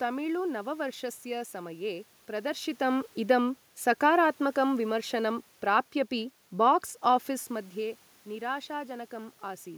तमिळुनववर्षस्य समये प्रदर्शितम् इदं सकारात्मकं विमर्शनं प्राप्यापि बाक्स् आफिस् मध्ये निराशाजनकम् आसीत्।